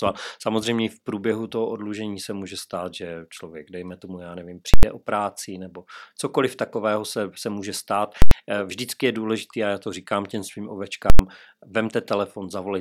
Samozřejmě v průběhu toho odlužení se může stát, že člověk, dejme tomu, já nevím, přijde o práci nebo cokoliv takového se, se může stát. Eh, vždycky je důležité, a já to říkám těm svým ovečkám, vemte telefon telefon, zavolejte